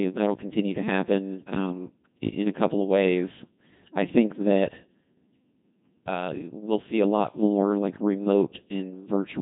and that'll continue to happen um, in a couple of ways. I think that uh, we'll see a lot more like remote and virtual